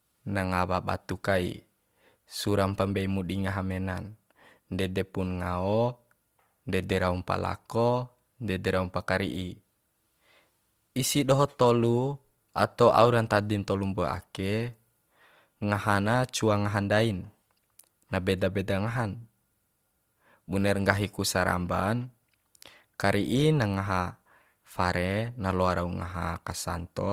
na ngawa batu kai suram pam mbei mu di ngaha mena ndede pun ngao ndede raum pa lako ndede raum pa kari'i isi doho tolu ato aura ntadin tolu mbua ake ngaha na cua ngaha ndain na beda beda ngahan bune ra nggahi ku saramban kari'i na ngaha fare na loa rau ngaha kasanto